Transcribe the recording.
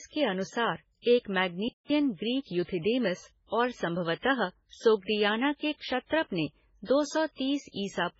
के अनुसार एक मैग्नेशियन ग्रीक यूथिडेमस और संभवतः सोग्डियाना के क्षत्रप ने दो सौ तीस ईसा